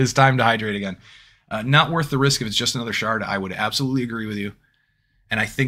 is time to hydrate again. Uh, not worth the risk if it's just another shard. I would absolutely agree with you. And I think